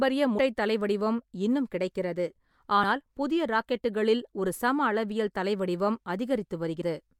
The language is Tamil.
முட்டை தலை வடிவம் இன்னும் கிடைக்கிறது, ஆனால் புதிய ராக்கெட்டுகளில் ஒரு சமஅளவியல் தலை வடிவம் அதிகரித்து வருகிறது.